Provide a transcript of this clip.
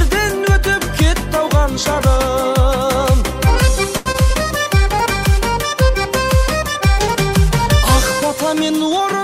Oh.